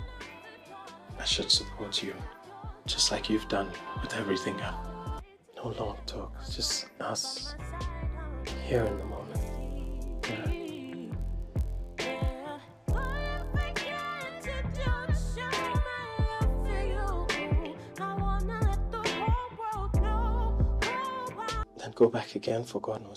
I should support you, just like you've done with everything else. No long talk, just us here in the moment. then go back again for God knows